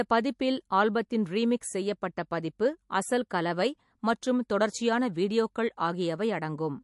பதிப்பில் ஆல்பத்தின் ரீமிக்ஸ் செய்யப்பட்ட பதிப்பு, அசல் கலவை மற்றும் தொடர்ச்சியான வீடியோக்கள் ஆகியவை அடங்கும்.